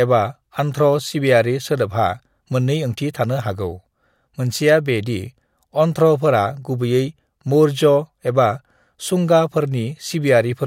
एबा आन्ध्र' सिबियारि सोदोबहा मोन्नै ओंथि थानो हागौ, मोनसेया बे दि आन्ध्र'फोरा गुबैयै मौर्यों एबा शुंगाफोरनि सिबियारिफोरमोन।"